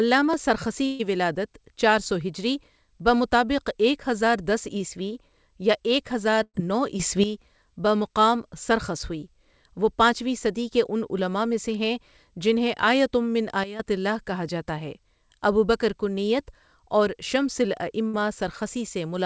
علامہ سرخسی کی ولادت چار سو ہجری بمطابق ایک ہزار دس عیسوی یا ایک ہزار نو عیسوی بمقام سرخس ہوئی وہ پانچویں صدی کے ان علما سے ہیں جنہیں آیۃمن آیات اللہ کہا جاتا ہے ابو بکر کنیت اور شمس الائمہ سرخسی سے